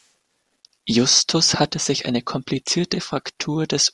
Justus hatte sich eine komplizierte Fraktur des